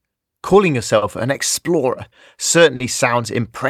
Calling yourself an explorer certainly sounds impressive.